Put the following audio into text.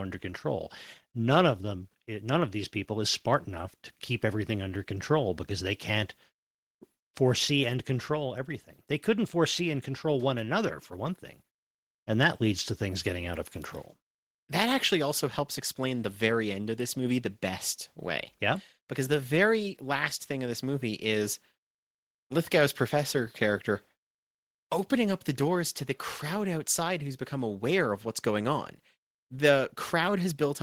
under control. None of them, eh, none of these people is smart enough to keep everything under control because they can't foresee and control everything. They couldn't foresee and control one another, for one thing. And that leads to things getting out of control. That actually also helps explain the very end of this movie the best way. Yeah. Because the very last thing of this movie is Lithgow's professor character opening up the doors to the crowd outside who's become aware of what's going on. The crowd has built